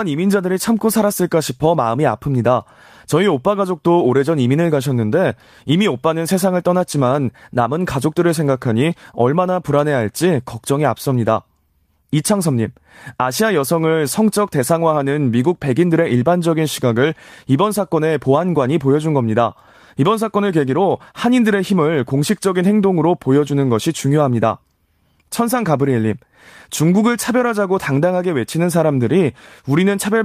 이민자들이 참고 살았을까 싶어 마음이 아픕니다. 저희 오빠 가족도 오래전 이민을 가셨는데 이미 오빠는 세상을 떠났지만 남은 가족들을 생각하니 얼마나 불안해할지 걱정이 앞섭니다. 이창섭님, 아시아 여성을 성적 대상화하는 미국 백인들의 일반적인 시각을 이번 사건의 보안관이 보여준 겁니다. 이번 사건을 계기로 한인들의 힘을 공식적인 행동으로 보여주는 것이 중요합니다. 천상 가브리엘님, 중국을 차별하자고 당당하게 외치는 사람들이 우리는 차별받기